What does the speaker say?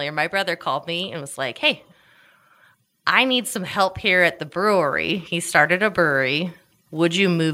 My brother called me and was like, hey, I need some help here at the brewery. He started a brewery would you move